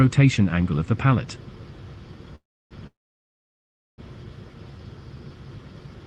rotation angle of the pallet.